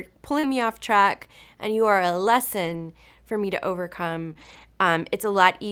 pulling me off track and you are a lesson for me to overcome. Um, it's a lot